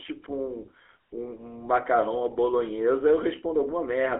tipo um, um um macarrão à bolonhesa, eu respondo alguma merda.